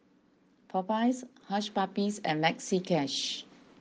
Popeyes Hush Puppies and Maxi Cash